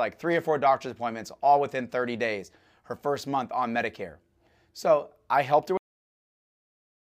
like three or four doctor's appointments all within 30 days, her first month on Medicare. So I helped her with